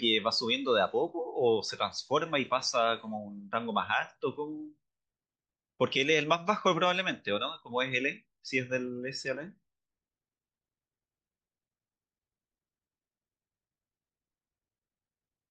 que va subiendo de a poco o se transforma y pasa como a un rango más alto? ¿Cómo? Porque él es el más bajo probablemente, ¿o no? ¿Cómo es él? Si es del S A SL.